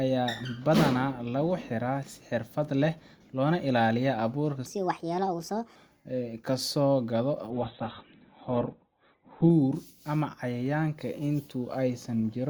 ayaa badanaa lagu xiraa si xirfad leh oo ka ilaalinaysa abuurka inuu waxyeello ka soo gaadho wasakh, huur, ama cayayaanka inta lagu jiro